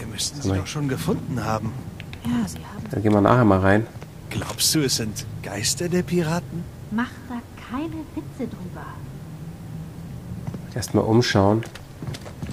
Wir müssten sie doch schon gefunden haben. Ja, sie haben. Dann gehen wir nachher mal rein. Glaubst du, es sind Geister der Piraten? Mach da keine Witze drüber. Erstmal umschauen,